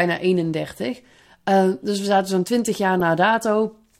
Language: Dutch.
bijna 31. Eh, dus we zaten zo'n 20 jaar na dato.